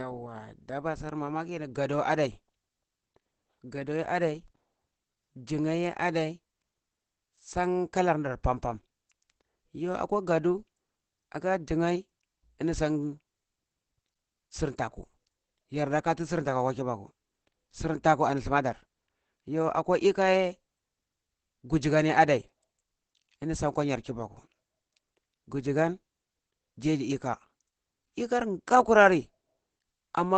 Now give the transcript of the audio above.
Yauwa dabasar mamakini gadau adai, gadau adai, jugəiya adai san kalar dar pampam yo akwa gadu aka jigəl lni san sir ntaku yarda kati sir thaku akwa kibaku sir ntaku ani thima dar yo akwa ika ya gujigan adai ni san kwa yar kibaku gujigan jeji ika, ika nga kurari amma